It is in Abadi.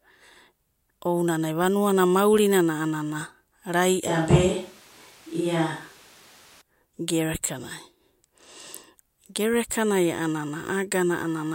ounanai vanuana maurinana rai'a be ia gerekanai, gerekanai a'anana, a'a agana a'anana,